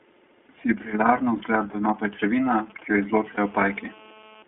Fibrilarno zgradbo ima pajčevina, ki jo izločajo pajki.